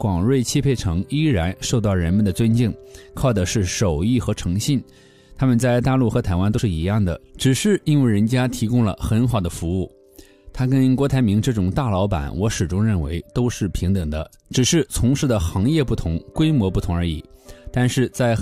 广瑞汽配城依然受到人们的尊敬，靠的是手艺和诚信。他们在大陆和台湾都是一样的，只是因为人家提供了很好的服务。他跟郭台铭这种大老板，我始终认为都是平等的，只是从事的行业不同、规模不同而已。但是在